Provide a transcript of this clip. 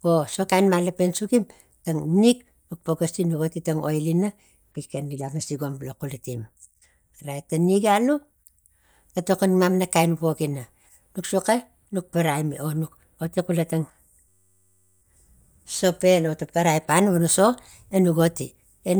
vo sota kain malapen sugim ta nik nuk poxosi nuk oti tang oil ina gi ken langasikom lo ta xulitim. Orait ta nik alu ga tokom mamang kain vok ina nuk soxo nuk paraimi o nuk oti xula tang sopen otang paraipang ota so enuk oti ene